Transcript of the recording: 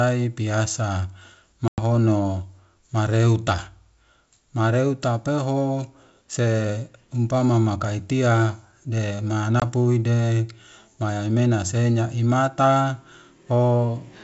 patai piasa mahhono mareuta, mareuta peho se umpama makitia demana puede maiy aimena senya imata o`ma